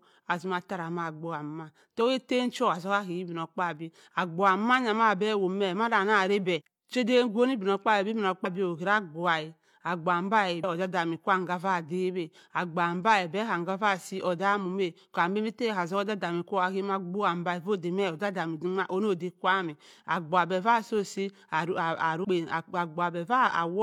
atima atara ma abuagha mba, tok etem kwu atogha eke sa obin okpabi abuagha maya ahomeh amena-aningha arebeh chiden wona obinokpabi beh obinokpabi oh kera abuagha, abuagha mba mma odi-dama kwam madewe, abuagha mba beh bok mmasi odamum, toka odi-dama kwu ake ma abuagha mba, abuagha beh ma